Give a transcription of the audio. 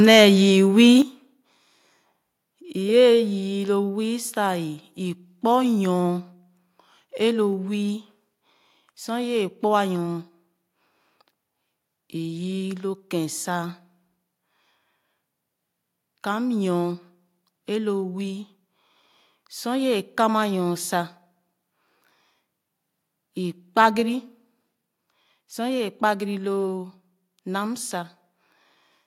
nee yii wii iye yii lo wii sa wii i kpo nyor ē lo wii sor ye kpu-nyor iyii lo kēn kam nyor elo wii sor ye kama nyor sa i kpa giri so o yii kpagiri lo nam sa